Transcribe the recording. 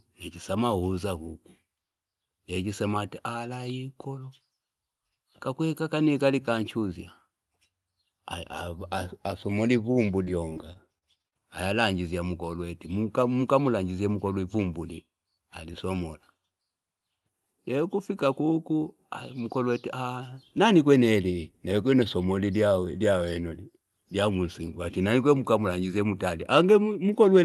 na chisaa ati akayikolo kakwene kaa kano ikala ikanchura asomola ivumbu iyonga aya alangizya mkolwe ati mkalangizye mkolata ivumbu lii alisomela; leyene kufika kuku mkolwe ati nanikwene aaki na kwene asomola lyamunsinga ati nanikwene mkamlangizye mti aa li ange mkolwe